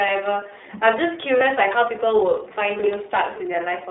whatever I'm just curious like how people would find new sparks in their life for